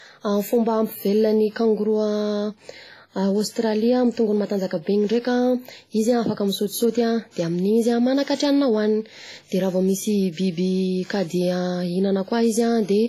Fomba hampivelona ny kangoroa a Aostralia amin’ny tongony matanjaka be iny ndreka an, izy afaka misôtisôty an, de amin’ny izy manakatra hanina hoanina, de raha vao misy biby ka de hihinana koa izy an, de